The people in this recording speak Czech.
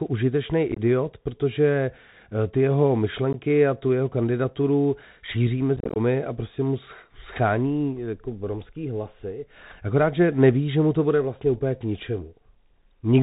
užitečný idiot, protože uh, Eh, ty jeho myšlenky a tu jeho kandidaturu šíří mezi Romy a prostě mu schání jako romský hlasy, akorát, že neví, že mu to bude vlastně úplně k ničemu. Nikdo